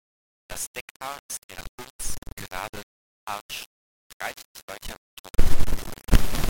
Das Deckhaar ist eher kurz, gerade, harsch mit reichlich weicher Unterwolle.